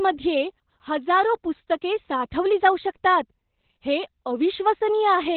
किंडलमध्ये हजारो पुस्तके साठवली जाऊ शकतात. हे अविश्वसनीय आहे!